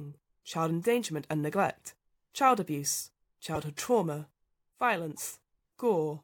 child endangerment and neglect, child abuse, childhood trauma, violence, gore,